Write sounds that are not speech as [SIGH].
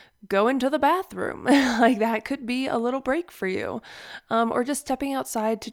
go into the bathroom. [LAUGHS] like that could be a little break for you. Um, or just stepping outside to